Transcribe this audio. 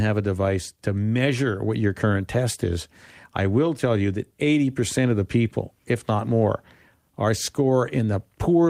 have a device to measure what your current test is. I will tell you that 80% of the people, if not more, are score in the poorly